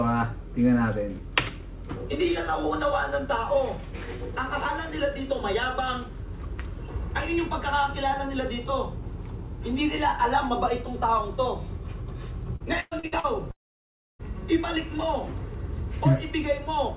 ha. Tingnan natin. Hindi siya nauunawaan ng tao. Ang akala nila dito mayabang. Ayun yung pagkakakilala nila dito. Hindi nila alam mabait tong taong to. Ngayon, ikaw, ibalik mo o ibigay mo